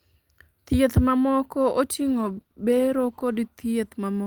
thieth mamoko oting'o bero kod thieth